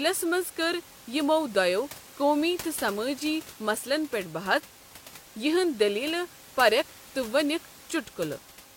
جیلس منٛز کٔر یِمو دۄیو قومی تہٕ سمٲجی مسلن پٮ۪ٹھ بحث، یہنٛد دٔلیٖلہٕ پریٚکھ تہٕ ؤنِکھ چُٹکُلہٕ۔